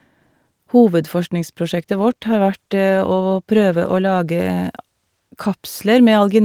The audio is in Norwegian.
Hovedforskningsprosjektet vårt har vært å prøve å lage kapsler med